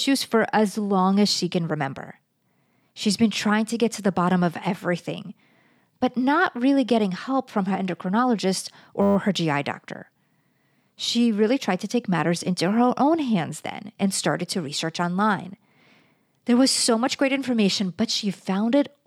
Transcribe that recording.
issues for as long as she can remember. She's been trying to get to the bottom of everything, but not really getting help from her endocrinologist or her GI doctor. She really tried to take matters into her own hands then and started to research online. There was so much great information, but she found it